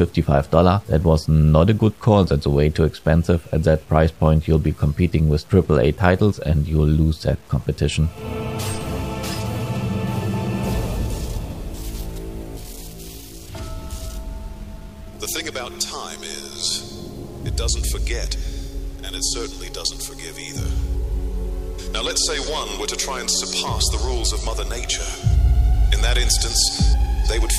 $55. That was not a good call, that's way too expensive. At that price point you'll be competing with AAA titles and you'll lose that competition. Now let's say one were to try and surpass the rules of Mother Nature. In that instance, they would